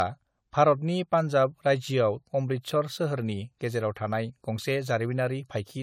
भारतनि पान्जाब राज्योआव अमृतसर सोहोरनि गेजेराव थानाय गंसे जारिमिनारि फाइखि